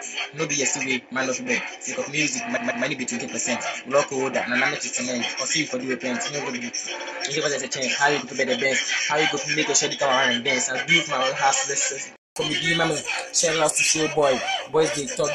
No be yesterday, man of bed. Sick of music, money be 20%. Block holder, and I'm not tonight. Or see you for the repent. Nobody give us a chance. How you go for the best? How you go to make a shady come around and dance? i And give my own house less respect for me. Be my man. Share loss to show boy. Boys, they talk